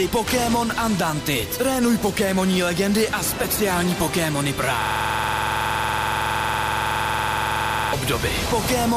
Pokémon Undaunted. Trénuj Pokémoní legendy a speciální Pokémony Prime. obdoby. Pokémon